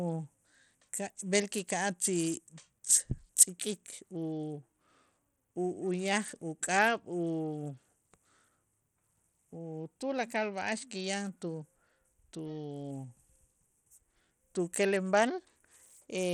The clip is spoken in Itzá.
ka' b'el kika'aj tzi tzäkik u- u- uyaj uk'ab' u- u tulakal b'a'ax ki yan tu tu tu kelenb'al